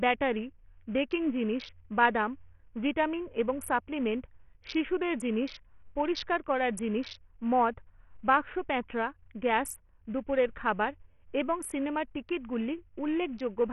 battery, baking জিনিস, বাদাম, vitamin এবং সাপ্লিমেন্ট, শিশুদের জিনিস, পরিষ্কার করার জিনিস, মদ, বাক্সপ্যাঁটরা, গ্যাস, দুপুরের খাবার এবং সিনেমার টিকিটগুলি উল্লেখযোগ্যভাবে